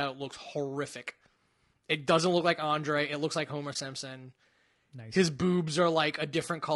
out looks horrific. It doesn't look like Andre. It looks like Homer Simpson. Nice. His boobs are like a different color